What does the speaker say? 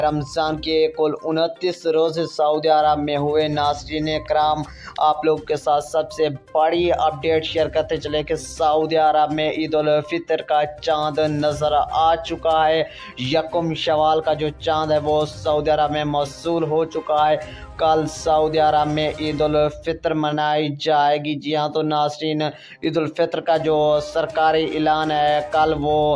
रमज़ान के कुल उनतीस रोज़ सऊदी अरब में हुए नासरीन कराम आप लोग के साथ सबसे बड़ी अपडेट शेयर करते चले कि सऊदी अरब में ईद फितर का चांद नज़र आ चुका है यकुम शवाल का जो चांद है वो सऊदी अरब में मौसू हो चुका है कल सऊदी अरब में ईद फितर मनाई जाएगी जी हाँ तो नासरीन ईद फितर का जो सरकारी ऐलान है कल वो